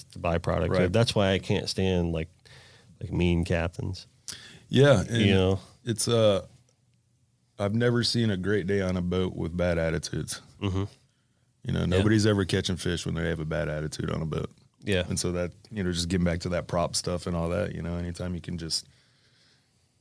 the byproduct. Right. That's why I can't stand like like mean captains. Yeah. you know, it's uh, I've never seen a great day on a boat with bad attitudes. Mm-hmm. You know, nobody's yeah. ever catching fish when they have a bad attitude on a boat. Yeah. And so that, you know, just getting back to that prop stuff and all that, you know, anytime you can just